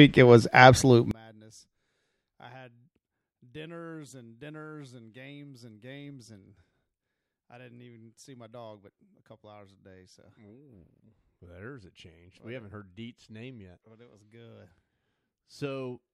week it was absolute madness. I had dinners and dinners and games and games and I didn't even see my dog, but a couple hours a day. So Ooh, there's a change. Well, we haven't heard Deet's name yet, but it was good. So